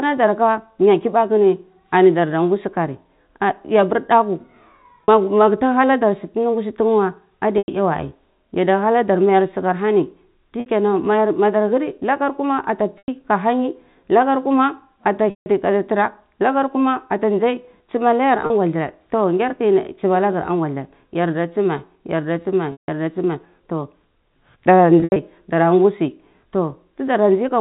hana dar aka nyar kibaku ni ani dar da ngusi kari a yapa ndaku maga tahanar da su tanda gusi wa ai adiya eh weh yada hanadar ma yei sukar ahani shikena madar hin lakar kuna ata pi ka hanyi lakar kuma ata neti ka tara lakar kuma at ndzai tsumeh nayan angwaleh ani ngar ki tsumeh naga angwaleh yar da tsumeh yar da tsumeh yarda tsumeh to dar ndzai dar da ngusi to tara da nzai ka